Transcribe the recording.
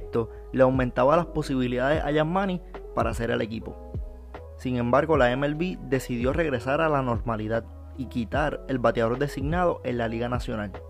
Esto le aumentaba las posibilidades a Yamani para hacer el equipo. Sin embargo, la MLB decidió regresar a la normalidad y quitar el bateador designado en la Liga Nacional